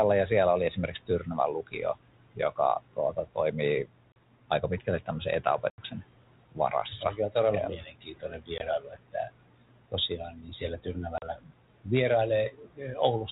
ja siellä oli esimerkiksi Tyrnävän lukio, joka tuota, toimii aika pitkälle tämmöisen etäopetuksen varassa. On kyllä todella siellä. mielenkiintoinen vierailu, että tosiaan niin siellä Tyrnävällä vierailee eh, Oulusta